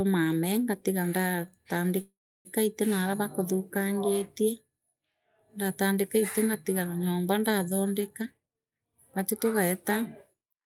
tumaamo ngatiga ndatandika iiti naaria bakuthukangitie ndatandika iti ngatiga nyomba ndaatondekaa baatwi tugeeta